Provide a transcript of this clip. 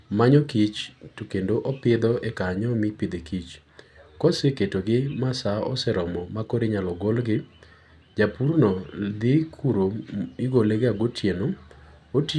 manyo kich to kendo opidho e kanyo mipithoe kich koseketogi ma saa oseromo makoro inyalo golgi japurno thi kuro igoke ga gotieno otiyo